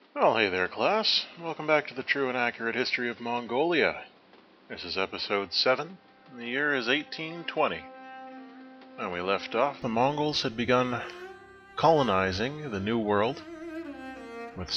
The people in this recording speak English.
Well, hey there, class. Welcome back to the True and Accurate History of Mongolia. This is episode 7, and the year is 1820. When we left off, the Mongols had begun colonizing the New World with